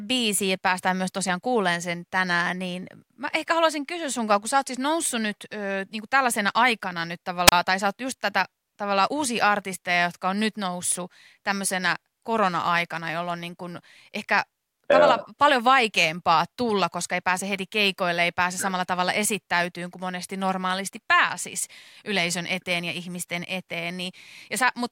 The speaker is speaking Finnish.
biisiin ja päästään myös tosiaan kuuleen sen tänään, niin mä ehkä haluaisin kysyä sunkaan, kun sä oot siis noussut nyt ö, niin kuin tällaisena aikana nyt tavallaan, tai sä oot just tätä tavallaan uusia artisteja, jotka on nyt noussut tämmöisenä korona-aikana, jolloin niin kuin ehkä tavallaan ja... paljon vaikeampaa tulla, koska ei pääse heti keikoille, ei pääse samalla tavalla esittäytyyn kuin monesti normaalisti pääsis yleisön eteen ja ihmisten eteen. Niin, ja sä, mutta